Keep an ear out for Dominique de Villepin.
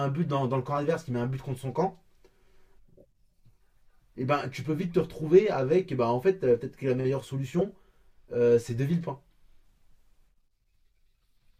un but dans, dans le camp adverse, qui met un but contre son camp, et ben tu peux vite te retrouver avec, eh ben, en fait, euh, peut-être que la meilleure solution, euh, c'est De Villepin.